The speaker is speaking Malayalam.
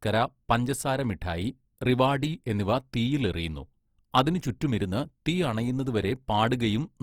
പഞ്ചസാര മിഠായി, റിവാടി എന്നിവ തീയിൽ എറിയുന്നു, അതിന് ചുറ്റും ഇരുന്ന് തീ അണയുന്നത് വരെ പാടുകയും